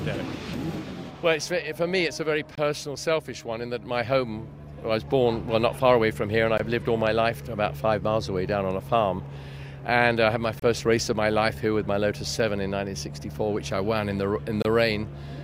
Derek? Well, for me, it's a very personal, selfish one in that my home, I was born, well, not far away from here, and I've lived all my life about five miles away down on a farm. And I had my first race of my life here with my Lotus 7 in 1964, which I won in the, in the rain